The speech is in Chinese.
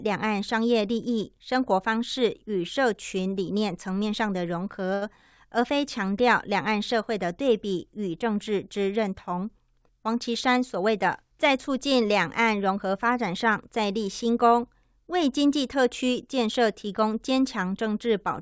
两岸商业利益、生活方式与社群理念层面上的融合，而非强调两岸社会的对比与政治之认同。王岐山所谓的。在促进两岸融合发展上再立新功，为经济特区建设提供坚强政治保